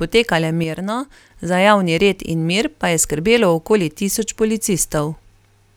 potekale mirno, za javni red in mir pa je skrbelo okoli tisoč policistov.